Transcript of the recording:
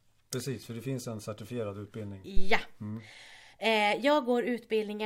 Precis, för det finns en certifierad utbildning. Ja. Mm. Eh, jag går utbildningen